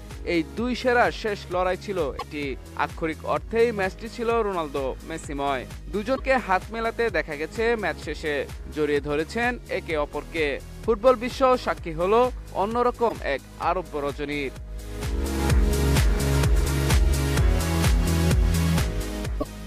এই দুই সেরার শেষ লড়াই ছিল এটি আক্ষরিক অর্থেই ম্যাচটি ছিল রোনালদো মেসিময় দুজনকে হাত মেলাতে দেখা গেছে ম্যাচ শেষে জড়িয়ে ধরেছেন একে অপরকে ফুটবল বিশ্ব সাক্ষী হল অন্যরকম এক আরব্য রজনীর